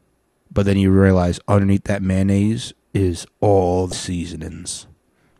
But then you realize underneath that mayonnaise is all seasonings.